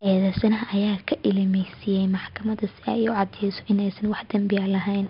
Eedeysanaha ayaa ka ilmaysiiyay maxkamadda si ay u caddeyso inaysan wax dambi ah lahayn.